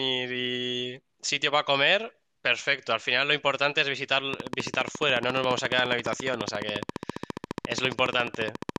dormir y sitio para comer, perfecto. Al final lo importante es visitar, visitar fuera, no nos vamos a quedar en la habitación, o sea que es lo importante.